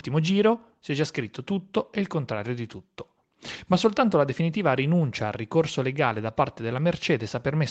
giro, si è già scritto tutto e il contrario di tutto. Ma soltanto la definitiva rinuncia al ricorso legale da parte della Mercedes ha permesso